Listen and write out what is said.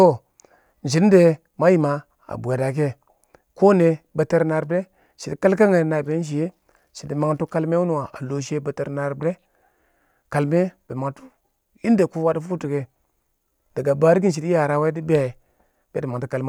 iɪng iɪng shɪdən dɛ ma fankuwɪ a bwada kɛ bettere narɪb dɛ shɪ dɪ kalkange yɛ na biyan shɪya shɪ dɪ mangtɔ kalmɛ wuns a longɪm shɪya a ballara harib dɛ kalmɛ bɪ mangtɔ difukts kɛ shidi yara wɛ dɪ be be dɪ mangtɔ kalmi